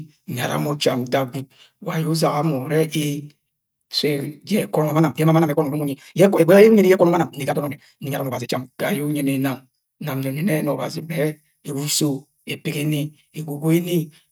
nyara mọ cham ntak wa aye uzage mọ are eel jẹ ako̱no̱ ma nam, je ma nam ẹkọnọ ne mọ umu unyi. Egbe̱ghe ye̱ unyi ni ye akọnọ ma nam, nni nne ga adọn ọnne nyarani ọbazi cham. Ga yẹ unyini nang. Nam nnoni nne ọbazi me ewa uso epigi ni, ego goi ni,